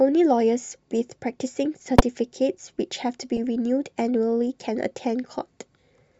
only lawyers with practising certificates which have to be renewed annually can attend court